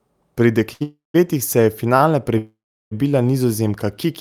Pri dekletih se je v finale prebila Nizozemka Kiki